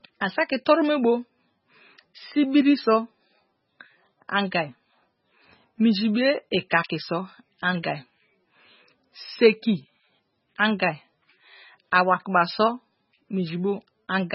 an saki toru me bo sibiri so angai manji be ikaki so̱ angai seki so angai a wakiba so mingi bu angai